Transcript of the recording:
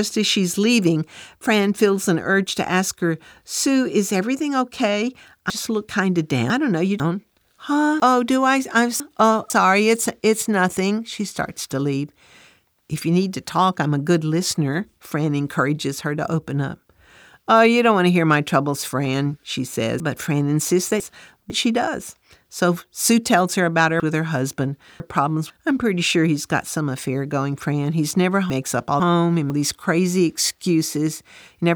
just as she's leaving, Fran feels an urge to ask her, Sue, is everything okay? I don't know, you just look kind of down. Huh? Oh, oh, do I? I'm sorry, it's, it's nothing. She starts to leave. If you need to talk, I'm a good listener. Fran encourages her to open up. Oh, you don't want to hear my troubles, Fran, she says, but Fran insists that she does. So Sue tells her about her problems with her husband. I'm pretty sure he's got some affair going, Fran. He's never home. He makes up all these crazy excuses. He never